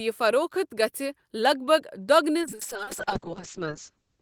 فروخت گژھِ لگ بگ دۄگنہِ زٕ ساس اکوُہس منٛز۔